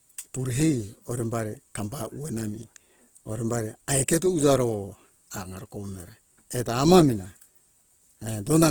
pure hai orembare kambau uenami orembari ai keto uja ro angaro kovu mere eto ama mina err dona